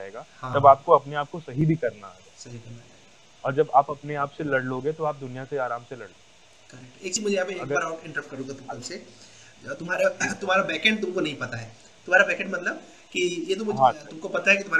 जाएगा हाँ। तब आपको अपने आप को सही भी करना आ जाएगा सही करना और जब आप अपने आप से लड़ लोगे तो आप दुनिया से आराम से लड़ एक चीज मुझे एक बार इंटरप्ट करूंगा तुमसे तुम्हारा बैकएंड तुमको नहीं पता है तुम्हारा बैकएंड मतलब कि ये तो मुझे हाँ, तुमको पता है कि तुम्हारा